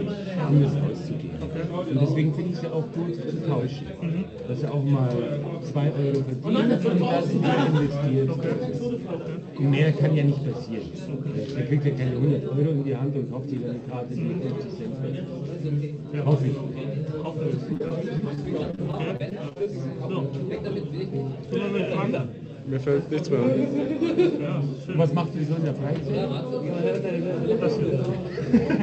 um das auszugeben. Und deswegen finde ich es ja auch gut zu tauschen, mhm. dass er auch mal 2 Euro verdient und das investiert. Mehr kann ja nicht passieren. Da kriegt ja keine 100 Euro in die Hand und kauft sich dann eine Karte, die 50 Cent wert Hoffe Hoffe ich. Mir fällt nichts mehr an. Was macht ihr so in der Freizeit?